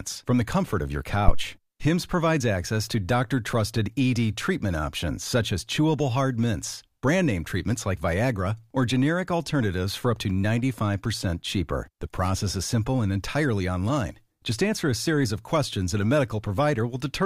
from the comfort of your couch. HIMS provides access to doctor trusted ED treatment options such as chewable hard mints, brand name treatments like Viagra, or generic alternatives for up to 95% cheaper. The process is simple and entirely online. Just answer a series of questions, and a medical provider will determine